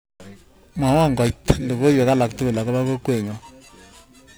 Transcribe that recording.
Mwawon koit logoywek alak tugul agoba kokwenyu